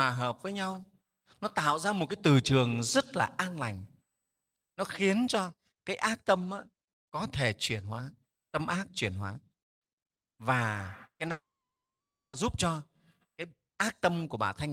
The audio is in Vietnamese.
hợp với nhau nó tạo ra một cái từ trường rất là an lành nó khiến cho cái ác tâm đó, có thể chuyển hóa tâm ác chuyển hóa và cái giúp cho cái ác tâm của bà thanh